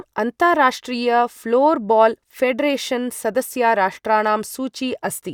अन्ताराष्ट्रिय ऴ्लोर्बाल् ऴेडरेशन् सदस्यराष्ट्राणां सूची अस्ति।